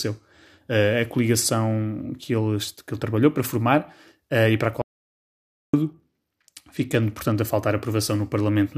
seu. Eh, a coligação que ele, que ele trabalhou para formar eh, e para a qual acordo, ficando, portanto, a faltar aprovação no Parlamento